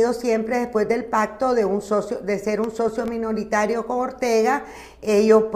siempre después del pacto de, un socio, de ser un socio minoritario con Ortega. Ellos